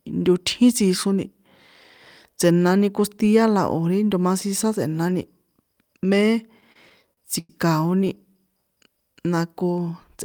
nto tjin tsixroni, tse̱nani costia na o̱ ri nto macisá tsꞌenani, mée tsi̱ka̱oni, na ko